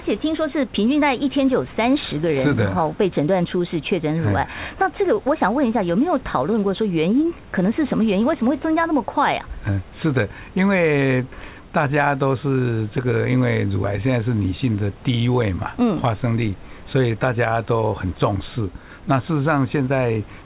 且听说是平均在一天就有三十个人，然后被诊断出是确诊乳癌。那这个我想问一下，有没有讨论过说原因可能是什么原因？为什么会增加那么快啊？嗯，是的，因为。大家都是这个，因为乳癌现在是女性的第一位嘛，嗯，发生率，所以大家都很重视。那事实上，现在